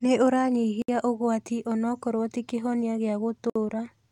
Nĩũranyihia ũgwati onokorwo ti kĩhonia gĩa gũtũra